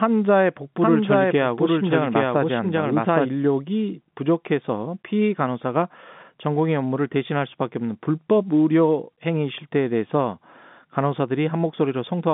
환자의 복부를 절개하고 심장을 마사지한다. 의사 인력이 부족해서 피의 간호사가 전공의 업무를 대신할 수밖에 없는 불법 의료 행위 실태에 대해서 간호사들이 한 목소리로 성토하고